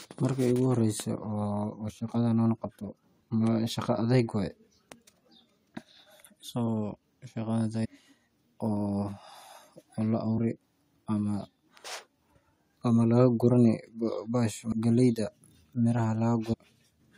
Marki iigu horeyse aan shaqadan qabto waay adeeg oo waxaa la abuuri ama laga gurani galeyda miraha